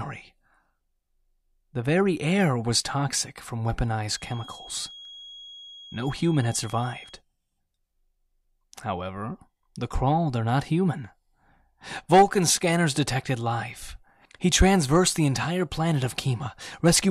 greenery. The very air was toxic from weaponized chemicals. No human had survived. However, the crawled are not human. Vulcan scanners detected life. He transversed the entire planet of Kima, rescuing